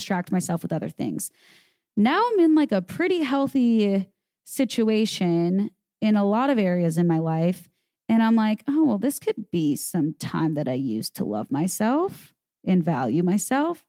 distract myself with other things. Now I'm in like a pretty healthy situation in a lot of areas in my life. And I'm like, oh, well, this could be some time that I use to love myself and value myself